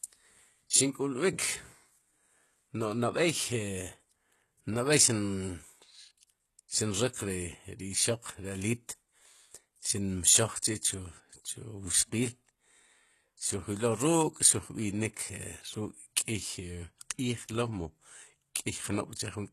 xin k'ulb'ik no'j nab'eey xin ri ri ixoq, ri aliit. xim mxoox chi' chu wxqiil, xuj ylow ruuk, xuj b'inik k 'iy q'iij lo' mu k'iy jnob' mu